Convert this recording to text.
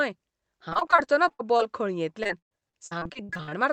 हांव काडचोना तो बॉल खळयेंतल्यान. सामकी घाण मारता